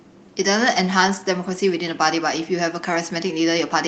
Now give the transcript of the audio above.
it doesn't enhance democracy within the party but if you have a charismatic leader your party